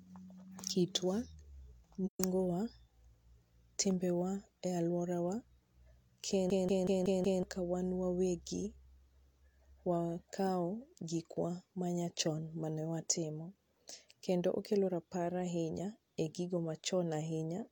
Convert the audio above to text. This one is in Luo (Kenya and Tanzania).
kitwa, nengowa, timbewa e alwora wa, kendo kaka wan wawegi wakao gikwa ma nyachon mane watimo. Kendo okelo rapar ahinya e gigo machon ahinya